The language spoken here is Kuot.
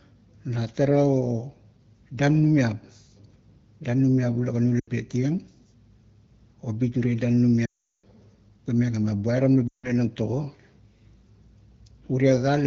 na tara o danunumiap, danunumiap ulakanu la betieng. Obit urie danunumiap, ga megama, buiramlega mionang tago. Urie ka la